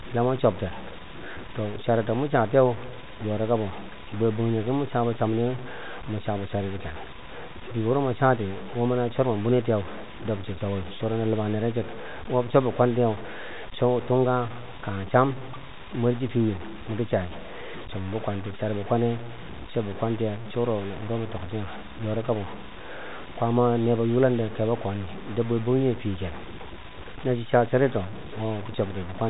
La mo chobten, to charito mo cha tiyeu yori kabo bwe bangjinghe ki mo chabo chamid mo chabo charito ken, dige wuro mo chati mani a chor mwen bwini tiye dobti cho wi cho na luma nere che, wo chobbi kwantiye chowi tunka kangha cham mwer chi fiye win moti chai chob men bi kwan charibi kwanne chob bi kwan tiye cho nuro ma toktiye yori kabo, kwaama nebo yulande kebo koni, dob bwenbangjinghe fiye ken no cho cha charito wo ki chobde bi